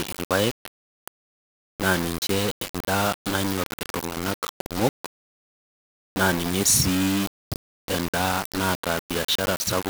irpayek naa niche endaa nanyor iltunganaka kumok. Naa ninye sii endaa naata biashara